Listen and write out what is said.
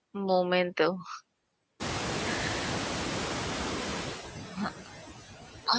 Un momento. Ajá.